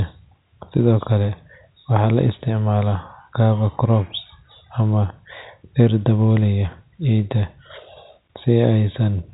Sidoo kale waxaa la isticmaalaa cover crops ama dhir daboolaysa ciidda si aysan